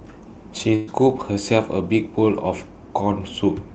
she is scooped herself A big bowl of Corn Soup